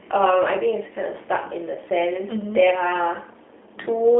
um I think it's kind of stuck in the sand there are two